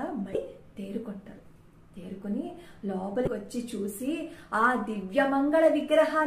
తేరుకుంటారు తేరుకుని లోపలికి వచ్చి చూసి ఆ దివ్య మంగళ విగ్రహాన్ని